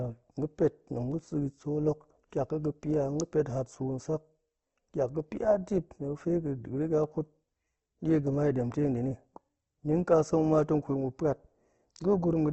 ga̱ pet tong ga̱ sa̱ sool hok, ƙiak ga̱ ga̱ pia la ga̱ pet hat suu nsak, ƙiak ga̱ pia dip nye ga̱fe ga̱ riga ga̱ kut ɗie ga̱mai ɗentai nda̱ni ni nƙa sek muk ma tong kut yin gu pwat, ga̱ gurum ga̱